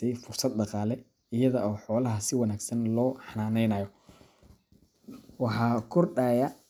fursad dhaqaale. Iyada oo xoolaha si wanaagsan loo xanaaneeyo, waxaa kordhaya